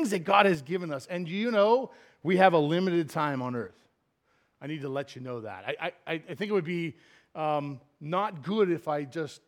that God has given us. And you know, we have a limited time on earth. I need to let you know that. I, I, I think it would be um, not good if I just